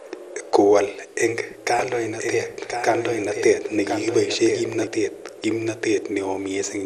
kowal eng' kandoinatet ne kikipaishe kimnatet ne oo missing'